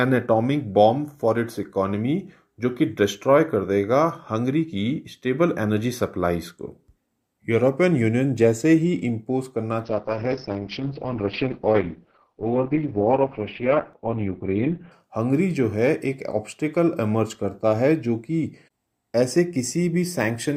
N atomic bomb for its economy जो कि destroy कर देगा हंगरी की स्टेबल एनर्जी सप्लाईज को यूरोपियन यूनियन जैसे ही इम्पोज करना चाहता है sanctions on Russian oil over the war of Russia on Ukraine Hungary जो है एक ऑब्स्टिकल एमर्ज करता है जो कि ऐसे किसी भी सैंक्शन